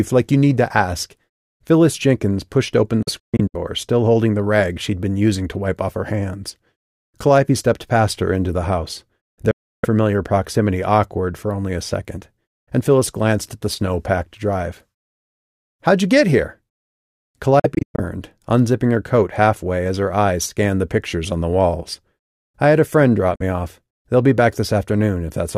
like you need to ask. Phyllis Jenkins pushed open the screen door, still holding the rag she'd been using to wipe off her hands. Calliope stepped past her into the house their unfamiliar proximity awkward for only a second, and Phyllis glanced at the snow packed drive. How'd you get here? Calliope turned, unzipping her coat halfway as her eyes scanned the pictures on the walls. I had a friend drop me off. They'll be back this afternoon, if that's